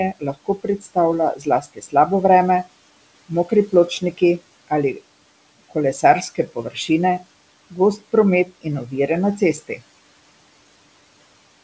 lahko predstavlja zlasti slabo vreme, mokri pločniki ali kolesarske površine, gost promet in ovire na cesti.